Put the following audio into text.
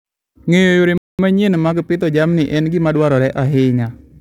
Ng'eyo yore manyien mag pidho jamni en gima dwarore ahinya.